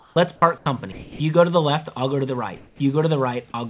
Let's part company. you go to the left, I'll go to the right. If you go to the right, I'll